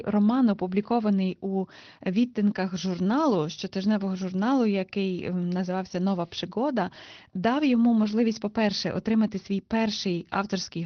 роман опублікований у відтинках журналу, щотижневого журналу, який ем, називався Нова Пригода, дав йому можливість, по-перше, отримати свій перший авторський